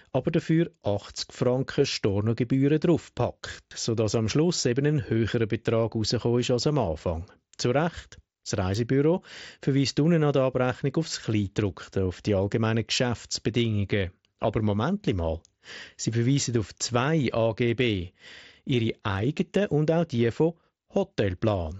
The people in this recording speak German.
aber dafür 80 Franken Stornogebühren draufgepackt, sodass am Schluss eben ein höherer Betrag rausgekommen ist als am Anfang. Zu Recht. Das Reisebüro verweist unten an der Abrechnung aufs Kleingedruckte, auf die allgemeinen Geschäftsbedingungen. Aber Moment mal. Sie verweisen auf zwei AGB. Ihre eigenen und auch die von Hotelplan.